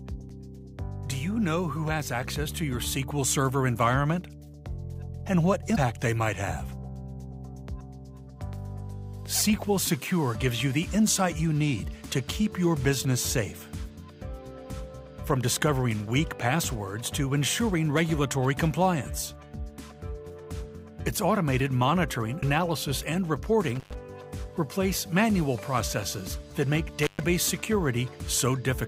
know who has access to your SQL Server environment and what impact they might have? SQL Secure gives you the insight you need to keep your business safe. From discovering weak passwords to ensuring regulatory compliance. Its automated monitoring, analysis, and reporting replace manual processes that make database security so difficult.